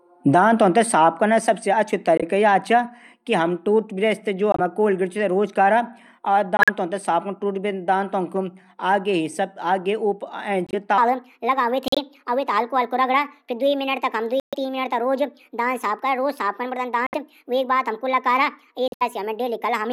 दांतो थै साफ कनै अछू तरीका याच कि हम रोज दंतमजन कन चैंद। दांतो थै मिलेकी बराबर ऊपर नीचे रगडी की अचछु से साफ करला। दातों एंच ताल बराबर हल्कू बुरूष से रगडी